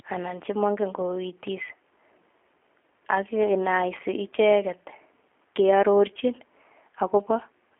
anan chemongen koitis ak kinaisi icheget keororchi agobo